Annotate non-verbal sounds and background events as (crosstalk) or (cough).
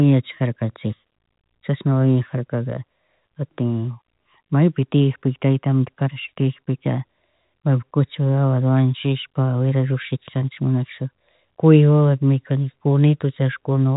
wiñachijarkanchikj chashnami winajarkaka kutin maypi tiyakpika tayta amitu karash tiyakpika (noise) paypuk cuchi wawata wañuchishpa wira llushichijanchik, mana kashaka cuye wawata mikunjanika, kunito, charish, kunu